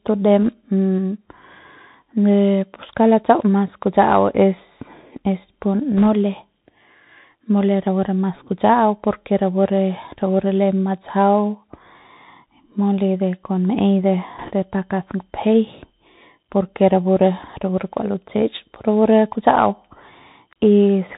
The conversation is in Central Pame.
tudem de pus kauk latsau mas kutsa'au es es pun mole mole rapu re mas kutsa'au por ke rapu rapu re lem matsjau mole kon maei de pakas ngupjei por ke rapu re kua lutsech por rapu re kutsa'au y si